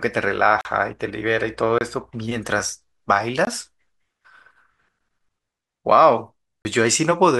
que te relaja y te libera y todo esto mientras bailas. Wow, pues yo ahí sí no